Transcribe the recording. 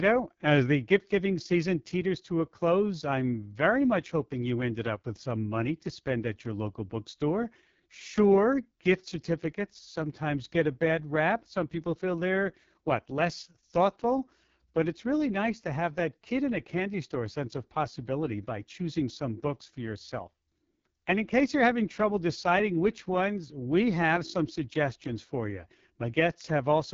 Flatow. As the gift giving season teeters to a close, I'm very much hoping you ended up with some money to spend at your local bookstore. Sure, gift certificates sometimes get a bad rap. Some people feel they're, what, less thoughtful? But it's really nice to have that kid in a candy store sense of possibility by choosing some books for yourself. And in case you're having trouble deciding which ones, we have some suggestions for you. My guests have also